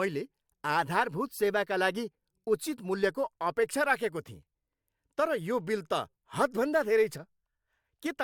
मैले आधारभूत सेवाका लागि उचित मूल्यको अपेक्षा राखेको थिएँ, तर यो बिल त हदभन्दा धेरै छ! के